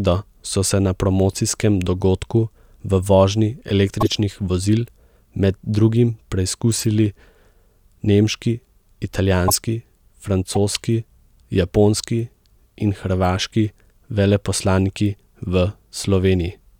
so se na promocijskem dogodku v vožnji električnih vozil med drugim preizkusili nemški, italijanski, francoski, japonski in hrvaški veleposlaniki v Sloveniji.